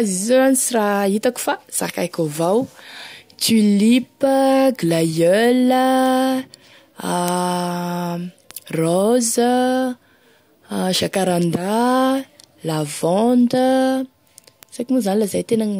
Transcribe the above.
izy io zany sy raha hitako fa zakaiko avao, tulipe, glaieul, rose, jacaranda, lavande, sy aiko moa zany la izay e tena